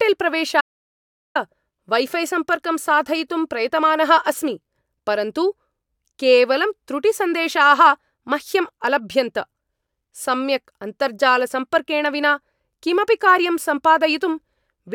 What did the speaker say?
होटेल्प्रवेशात् वै फ़ै सम्पर्कं साधयितुं प्रयतमानः अस्मि, परन्तु केवलं त्रुटिसन्देशाः मह्यम् अलभ्यन्त, सम्यक् अन्तर्जालसम्पर्केण विना किमपि कार्यं सम्पादयितुं,